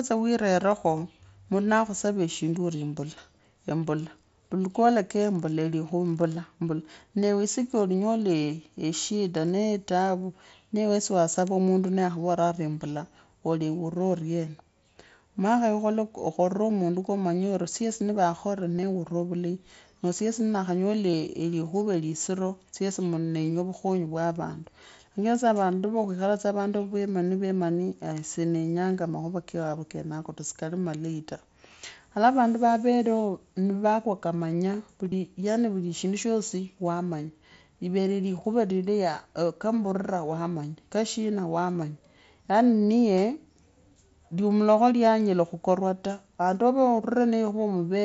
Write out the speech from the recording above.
wirereko mundu na khusava shindu ori imbula imbula. endi kolakaya ori imbula. embula nee ewe isiku yolinyola eshida nee taavu nee wesi was ava muundu nee okhuvoore ori embula aliwuura omena. maa kenye khore muundu no manyoori syesyi ninakhanyola elikhuva liisiro, syesi nenya ovukhonyi vwa vandu nii vandu voo khwikhala muvandu veemani vemani sinenyanga makhuva ke wavo vuli, yani vulishindwa shosi wamanya ivere likuva lilei wa kambura wamanya kashina wamanya yani muye livulakho iyanyela khukorwa ta ata ove narure ne likhuva muveya.